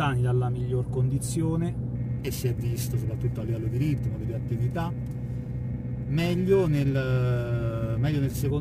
dalla miglior condizione e si è visto soprattutto a livello di ritmo, di reattività, meglio nel, meglio nel secondo